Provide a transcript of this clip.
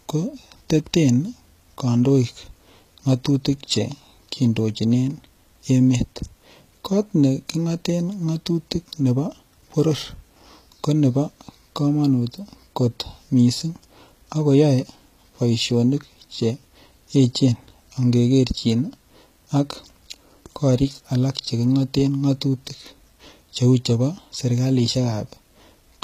ko teten kandoik ngatutik Che kindochinen emet kot nekingoten ngatutik nebo boror ko nebo komonut kot mising ak koyoe boisionik Che echen ange kerchin ak korik alak Che kingoten ngatutik cheu chebo serkalisiek ab